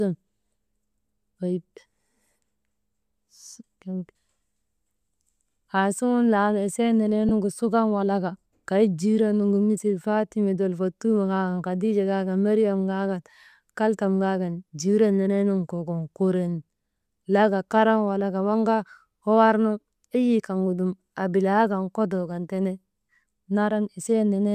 sun «hesitation» aasuŋun laan esee nenenugu sukan walaka kay jiiran nugu, misil faatime dol, fotuma kaa kan, kadiije kaa kan Maryam kaa kan, kaltam kaa kan jiiran nenee nun kokon kurin laka karan walaka waŋ kaa wawarnu eyi abilaa kan kodoo kan, tenee naran, esee nenee